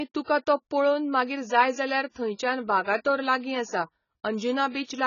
तुका तो पळोवून मागीर जाय जाल्यार थंयच्यान वागातोर लागीं आसा, अंजुना बीच